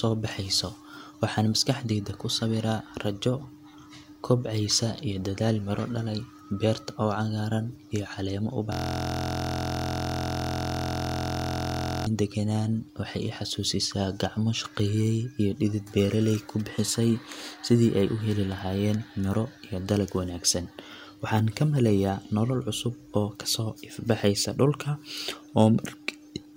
soo baxaysoo waxaan maskaxdayda ku sawiraa rajo kobcaysa iyo dadaal miro dhalay beerta oo cagaaran iyo caleemo ubax deggenaan waxay i xasuusisaa gacmo shaqeeyay iyo dhidid beeraley ku bixisay sidii ay u heli lahaayeen miro iyo dalag wanaagsan waxaan ka maleeyaa nolol cusub oo ka soo ifbaxaysa dhulka oo markii